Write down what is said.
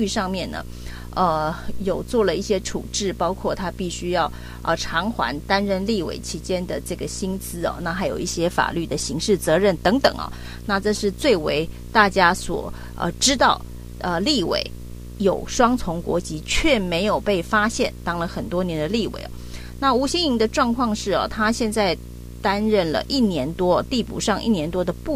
上面呢？呃，有做了一些处置，包括他必须要呃偿还担任立委期间的这个薪资哦，那还有一些法律的刑事责任等等啊，那这是最为大家所呃知道，呃，立委有双重国籍却没有被发现当了很多年的立委那吴新颖的状况是哦，他现在。担任了一年多，递补上一年多的部